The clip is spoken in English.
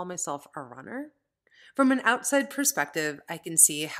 myself a runner. From an outside perspective, I can see how